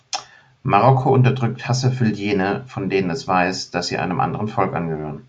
Marokko unterdrückt hasserfüllt jene, von denen es weiß, dass sie einem anderen Volk angehören.